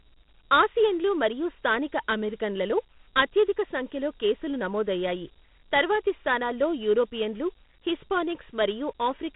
ఆసియన్లు మరియు స్థానిక అమెరికన్లలో అత్యధిక సంఖ్యలో కేసులు నమోదయ్యాయి, తర్వాతి స్థానాల్లో యూరోపియన్లు, హిస్పానిక్స్ మరియు ఆఫ్రికన్